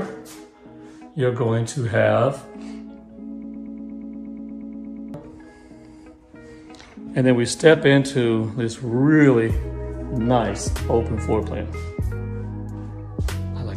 you're going to have And then we step into this really nice open floor plan. I like